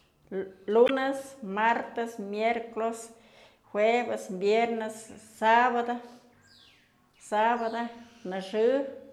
Lunes, martes, mierclos, jueves, viernes, sabado, sabado, nëxë.